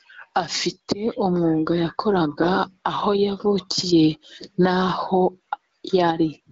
afite umwuga yakoraga aho yavukiye n aho yari